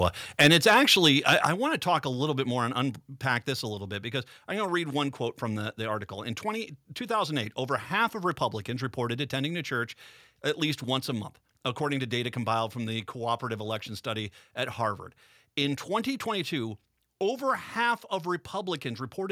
And it's actually, I, I want to talk a little bit more and unpack this a little bit because I'm going to read one quote from the, the article. In 20, 2008, over half of Republicans reported attending a church at least once a month, according to data compiled from the Cooperative Election Study at Harvard. In 2022, over half of Republicans reported